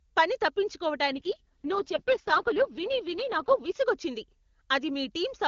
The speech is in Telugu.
పని తప్పించుకోవటానికి నువ్వు చెప్పే సాకులు విని విని నాకు విసుగొచ్చింది, అది మీ టీం